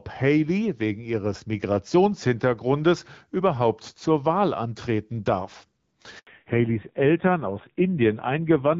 Haley wegen ihres Migrationshintergrundes überhaupt zur Wahl antreten darf. Haleys Eltern aus Indien eingewandert,